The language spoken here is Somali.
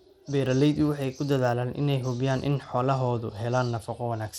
Beeraleydu waxay ku dadaalaan inay hubiyaan in xoolahoodu helaan nafaqo wanaagsan.